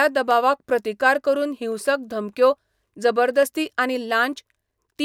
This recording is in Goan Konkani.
दबावाक प्रतिकार करून हिंसक धमक्यो, जबरदस्ती आनी लांच,